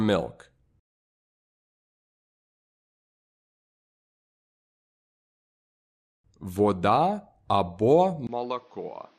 milk? Voda або молоко.